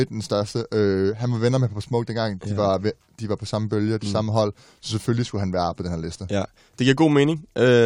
den største. Øh, han var venner med på Smoke dengang. De, ja. var, de var på samme bølge, det mm. samme hold. Så selvfølgelig skulle han være på den her liste. Ja, det giver god mening.